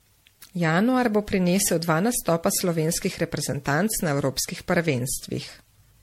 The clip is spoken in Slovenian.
Januar bo prinesel dva nastopa slovenskih reprezentanc na evropskih prvenstvih.